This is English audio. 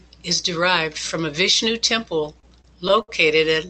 is derived from a Vishnu Temple located at